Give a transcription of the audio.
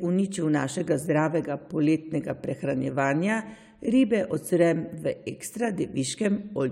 uničil našega zdravega poletnega prehranjevanja, ribe ocvrem v ekstra deviškem